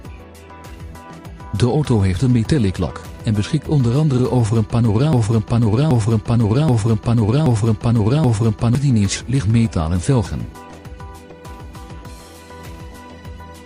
De auto heeft een metallic lak en beschikt onder andere over een panoramisch 17 inch lichtmetalen velgen.